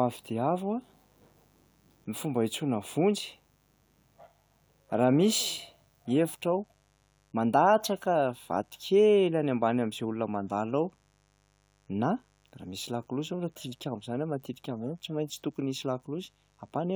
avo de avo a, ny fomba hiantsoana vonjy, raha misy hevitra aho mandatsaka vato kely any ambany am'zay olona mandalo ao na raha misy laklosy ao raha tilikambo zany a matetika ny ao tsy maintsy tokony hisy laklosy, ampanenoana